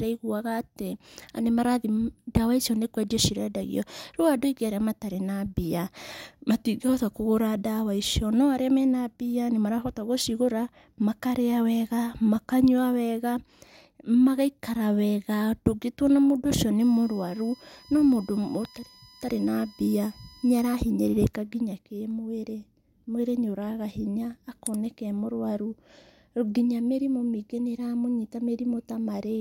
ndĩraiguwaga atĩ nĩ marathi ndawa icio nĩ kwendio cirendagio, rĩu andũ aingĩ arĩa matarĩ na mbia, matingĩhota kũgũra ndawa icio, no arĩa mena mbia nĩ marahota gũcigũra, makarĩa wega, makanyua wega, magaikara wega, ndũngĩtua ona mũndũ ũcio nĩ mũrwarũ, no mũndũ ũtarĩ na mbia, nĩ arahinyĩrĩrĩka ngina kĩmwĩrĩ, mwĩrĩ nĩ ũraga hinya, akoneka e mũrwaru, rĩu nginya mĩrimũ maingĩ nĩ ĩramũnyhita mĩrimũ ta marĩria.